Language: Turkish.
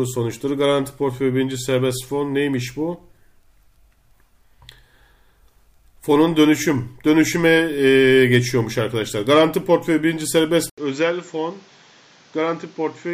sonuçları. Garanti portföy birinci serbest fon. Neymiş bu? Fonun dönüşüm. Dönüşüme e, geçiyormuş arkadaşlar. Garanti portföy birinci serbest özel fon. Garanti portföy